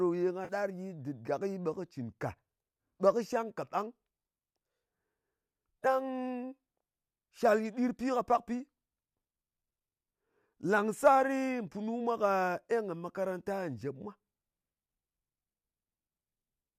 ɗo ye nga ɗar gyi dɨt gàki, ɓe cɨn ka. Ɓe kɨ shang ka ɓang. Ɗang shal nyɨ ɗir pi ka pakpi. Lang sari, mpunu mwa ka eng kɨ makaranta njep mwa.